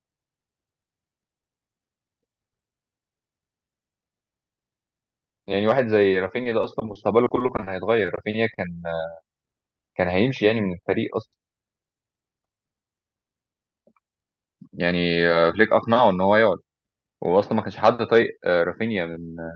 يعني واحد زي رافينيا ده اصلا مستقبله كله كان هيتغير رافينيا كان كان هيمشي يعني من الفريق اصلا يعني آه، فليك اقنعه ان هو يقعد هو اصلا ما كانش حد طايق آه، رافينيا من آه،